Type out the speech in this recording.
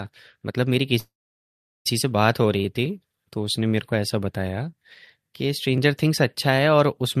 मतलब मेरी किसी से बात हो रही थी तो उसने मेरे को ऐसा बताया कि स्ट्रेंजर थिंग्स अच्छा है और उसमें